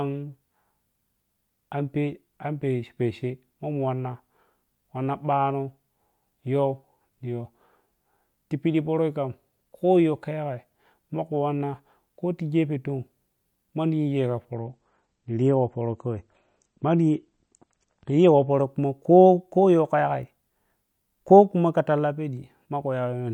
peshe ma mu wanna bano yiwo-yiwo, ti piɗi pərəi kham kho khayi ta yagai kho kuma kha talla ti piɗi kho maka kha yaweno